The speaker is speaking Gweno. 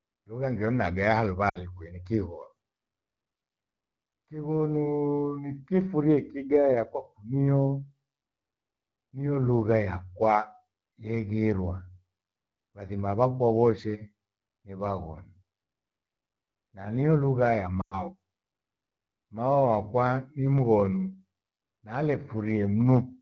Lugha ngeo na ghea ha luva hali ni kwi ni kighonu. Kighonu nikifurie ikigaya kwakuniyo niyo lugha yakwa yegherwa. Wathima vakwa voshe ni vaghonu na nio lugha ya mau. Mama wakwa ni mghonu nare furie mnu